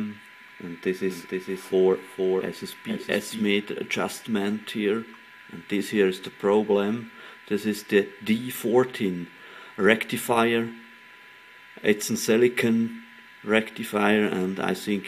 and this is for SSB S meter adjustment here and this here is the problem this is the D14 rectifier it's a silicon rectifier and I think